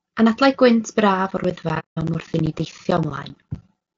Anadlai gwynt braf o'r Wyddfa arnom wrth i ni deithio ymlaen.